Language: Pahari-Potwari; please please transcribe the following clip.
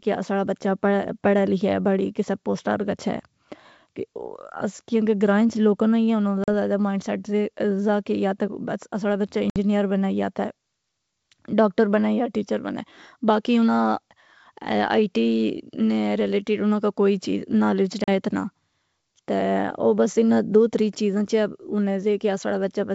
کہ اساڑا بچہ پڑھا لکھے بڑی کسے پوسٹا پر گچھے۔ کیونکہ گراں اچ لوکاں ناں ائاں ہونا دا زیادہ مائنڈسیٹ زا کہ یا تہ اساڑا بچہ انجینئر بنے یا تہ ڈاکٹر بنے یا ٹیچر بنے۔ باقی اناں آئی ٹی نے ریلیٹیڈ اناں کا کوئی چیز نالج اتنا۔ تہ او بس اناں دو تری چیزاں اچ ہنے زے کہ اساڑا بچہ